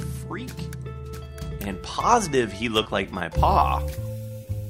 freak and positive he looked like my pa.